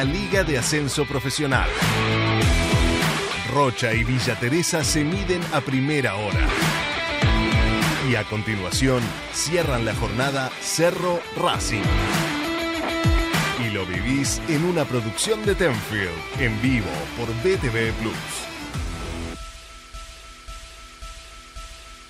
Liga de Ascenso Profesional. Rocha y Villa Teresa se miden a primera hora. Y a continuación cierran la jornada Cerro Racing. Y lo vivís en una producción de Tenfield, en vivo por BTV Plus